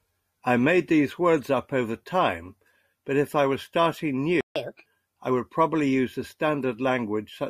I made these words up over time, but if I were starting new I would probably use a standard language